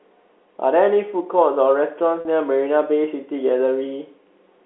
are there any food courts or restaurants near Marina Bay City Gallery